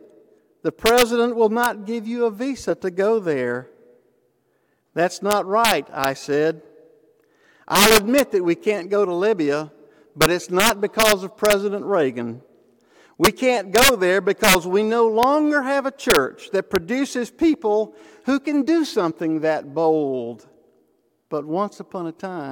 The president will not give you a visa to go there. That's not right, I said. I'll admit that we can't go to Libya, but it's not because of President Reagan. We can't go there because we no longer have a church that produces people who can do something that bold. But once upon a time,